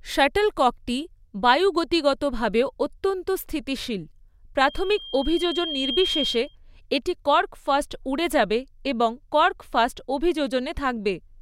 শাটলককটি বায়ুগতিগতভাবেও অত্যন্ত স্থিতিশীল, প্রাথমিক অভিযোজন নির্বিশেষে, এটি কর্ক ফার্স্ট উড়ে যাবে এবং কর্ক ফার্স্ট অভিযোজনে থাকবে।